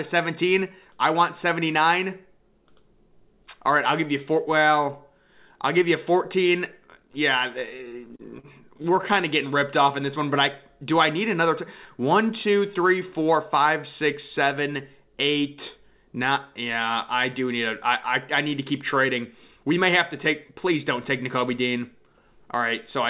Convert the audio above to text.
to 17. I want 79. All right, I'll give you four. Well, I'll give you 14 yeah, uh, we're kind of getting ripped off in this one, but I do I need another t- one, two, three, four, five, six, seven, eight. Not yeah, I do need a I I, I need to keep trading. We may have to take please don't take Nakobe Dean. All right, so I